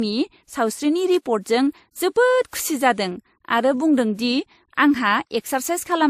सावस्रिनि रिप'र्टजों जोबोद खुसि जादों आरो बुंदों दि आंहा एक्सारसाइस